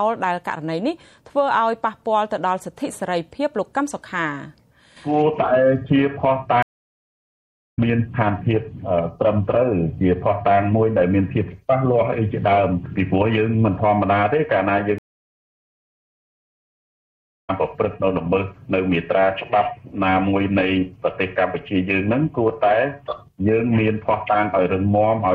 ោលដែលករណីនេះធ្វើឲ្យប៉ះពាល់ទៅដល់សិទ្ធិសេរីភាពលោកកឹមសុខាគួរតែជាផុសតាមានស្ថានភាពត្រឹមត្រូវជាផុសតាងមួយដែលមានភាពច្បាស់លាស់អីជាដើមពីព្រោះយើងមិនធម្មតាទេកាលណាយើនប្រព្រឹត្តនៅល្មើសនៅមាត្រាច្បាប់ណាមួយនៃប្រទេសកម្ពុជាយើងហ្នឹងគួរតែយើងមានផុសតាងឲ្យរឹងមាំឲ្